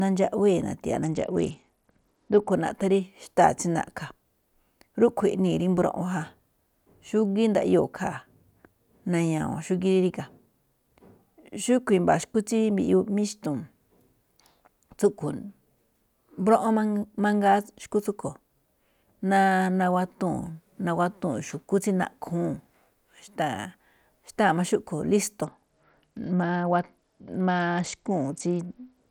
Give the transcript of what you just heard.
nandxaꞌwee̱ na̱ga̱ti̱ya̱a̱ꞌ nandxaꞌwee̱, rúꞌkhue̱n naꞌthán rí xtáa tsí na̱ꞌkha̱. Rúꞌkhue̱n iꞌnii̱ rí mbroꞌon ja, xúgíí ndaꞌjoo̱ ikhaa̱, na̱ña̱wo̱o̱n xúgíí rí ríga̱. Xúꞌkhue̱n i̱mba̱a̱ tsí mbiꞌyuu míxtu̱u̱n, tsúꞌkhue̱n mbroꞌon mang- mangaa, xu̱kú tsúꞌkhue̱n naaguatuu̱n, naguatuu̱n xu̱kú tsí naꞌkhuu̱n, xtáa̱ máꞌ xúꞌkhue̱n lísto̱,